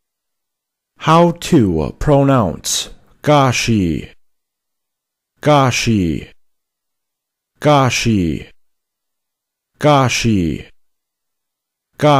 How to pronounce Gashi. Gashi. Gashi. Gashi.